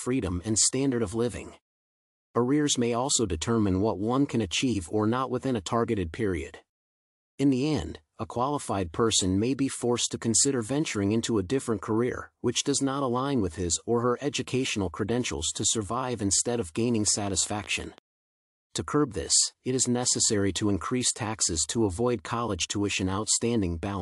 freedom and standard of living. Arrears may also determine what one can achieve or not within a targeted period. In the end, a qualified person may be forced to consider venturing into a different career, which does not align with his or her educational credentials to survive instead of gaining satisfaction. To curb this, it is necessary to increase taxes to avoid college tuition outstanding